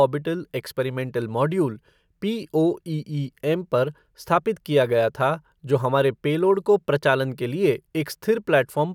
orbital experimental module, POEM पर स्थापित किया गया था, जो हमारे पेलोड को प्रचालन के लिए एक स्थिर प्लेटफ़ॉर्म